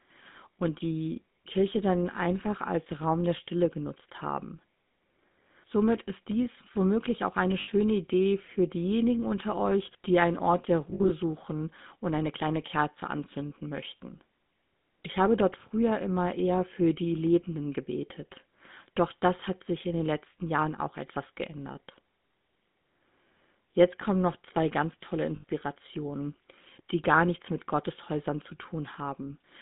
und die Kirche dann einfach als Raum der Stille genutzt haben. Somit ist dies womöglich auch eine schöne Idee für diejenigen unter euch, die einen Ort der Ruhe suchen und eine kleine Kerze anzünden möchten. Ich habe dort früher immer eher für die Lebenden gebetet. Doch das hat sich in den letzten Jahren auch etwas geändert. Jetzt kommen noch zwei ganz tolle Inspirationen, die gar nichts mit Gotteshäusern zu tun haben